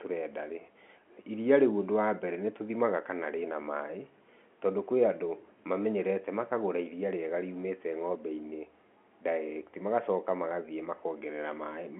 tũrenda-rĩ, nĩtũthimaga kana rĩna maĩ tondũ kwĩ andũ mamenyerete makagũra iriia rĩega riumĩte ng'ombe-inĩ direct, magacoka magathiĩ makongerera maĩ,